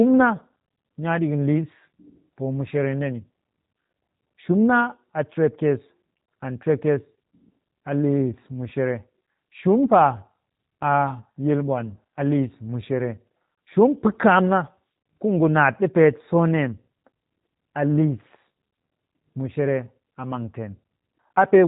Shumna, ni a ɗikin liis poo mushere ndeni. Shum na a trepkyes. And trepkyes a liis mushere. Shum paa a yilɓwan. A liis mushere. Shum pɨkaam na, ku ngu naat ɗi peet surname, a liis mushere, a mangten. A pee